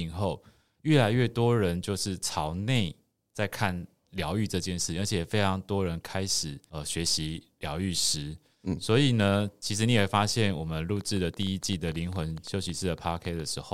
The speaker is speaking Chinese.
后，越来越多人就是朝内在看疗愈这件事，而且非常多人开始呃学习疗愈师。嗯，所以呢，其实你也会发现，我们录制的第一季的《灵魂休息室》的 PARK 的时候。